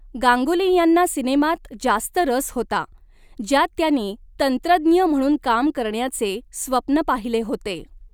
गांगुली यांना सिनेमात जास्त रस होता, ज्यात त्यांनी तंत्रज्ञ म्हणून काम करण्याचे स्वप्न पाहिले होते.